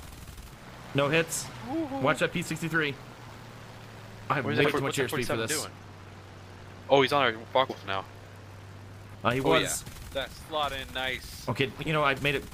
No hits. Watch that P63. I have way too much airspeed for this. Doing? Oh, he's on our fuck now. Uh, he oh, was. Yeah. That slot in nice. Okay, you know, I made a